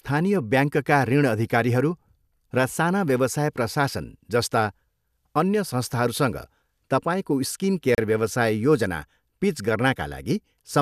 स्थानीय ब्याङ्कका ऋण अधिकारीहरू, र साना व्यवसाय प्रशासन जस्ता अन्य संस्थाहरूसँग तपाईँको स्किनकेयर व्यवसाय योजना पिच गर्नाका लागि